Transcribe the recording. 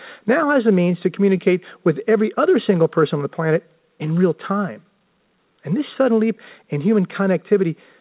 now has the means to communicate with every other single person on the planet in real time. And this sudden leap in human connectivity